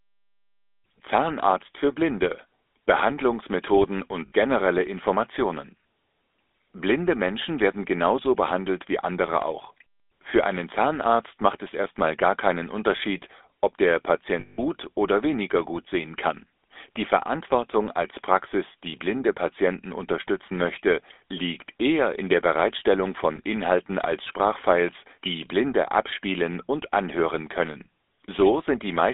Zahnarzt für Blinde Behandlungsmethoden und generelle Informationen Blinde Menschen werden genauso behandelt wie andere auch. Für einen Zahnarzt macht es erstmal gar keinen Unterschied, ob der Patient gut oder weniger gut sehen kann. Die Verantwortung als Praxis, die blinde Patienten unterstützen möchte, liegt eher in der Bereitstellung von Inhalten als Sprachfiles, die Blinde abspielen und anhören können. So sind die